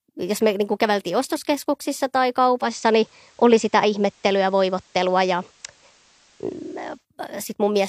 jos me niin käveltiin ostoskeskuksissa tai kaupassa, niin oli sitä ihmettelyä, voivottelua ja mm, sitten mun miestä